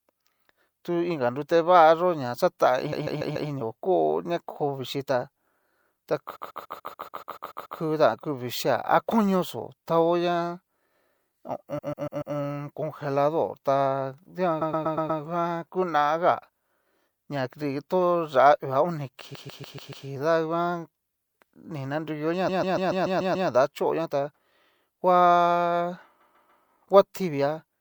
tu inga nrutevayó nrutevayó ña xatainio kó ña ko vichiita ta ku tan ko vichia a koñoxó tao ña ho o o. kongelador ta dikuan nguan kunaga ña nri to yá uu a oni kii danguan ni nanrukio ña na dachoña tá ngua ngua tibia